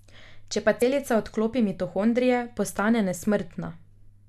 Če pa celica odklopi mitohondrije, postane nesmrtna.